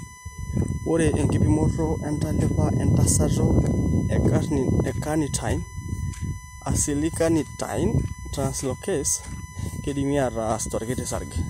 Ore enkipimoto entalipa entasato ecarnitine acylcarnitine translocase keidimi aataas torkiti sarge.